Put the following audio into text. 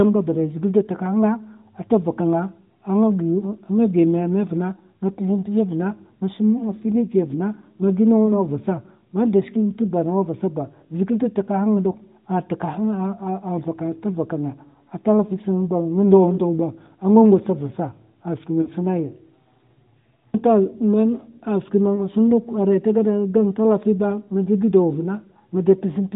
gabaday, zhègilè da takahanga ata va ka'nga a nga gi mèmè vna, nga mpzè mpzè vna, nga shim fili giya vna, nga gi nawa nawa vasa. man da shikn ta borno vasa ba zhègil da takahanga dok ata vakanga ata fi ngsba a nda ndawa ndaw ba a nga gwatsa vasa a skwi man suna ya. Ntal, man a skwi man sun dok arai tagada gan talafi ba a nga dè gidaw vn. nga mpzè